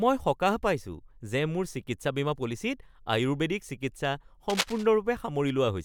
মই সকাহ পাইছোঁ যে মোৰ চিকিৎসা বীমা পলিচীত আয়ুৰ্বেদিক চিকিৎসা সম্পূৰ্ণৰূপে সামৰি লোৱা